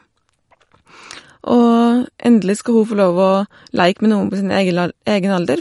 Og endelig skal hun få lov å leike med noen på sin egel al egen alder.